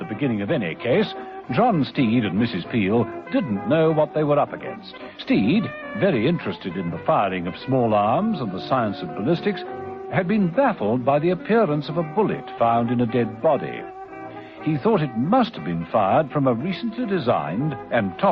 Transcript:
the beginning of any case, John Steed and Mrs. Peel didn't know what they were up against. Steed, very interested in the firing of small arms and the science of ballistics, had been baffled by the appearance of a bullet found in a dead body. He thought it must have been fired from a recently designed and top